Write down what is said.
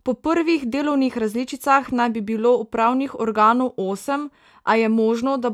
Po prvih delovnih različicah naj bi bilo upravnih organov osem, a je možno, da